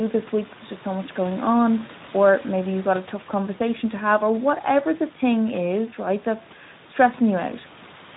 this week there's just so much going on or maybe you've got a tough conversation to have or whatever the thing is right that's stressing you out